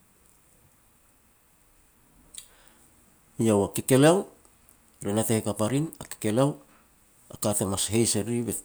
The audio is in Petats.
Eiau a kekeleo, re natei hakap a rin, a kekeleo, a ka te mas heis e riri, bet